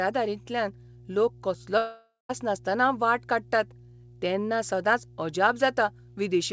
येरादारींतल्यान लोक कसलोच नासतना वाट काडटात तेन्ना सदांच अजाप जाता विदेशी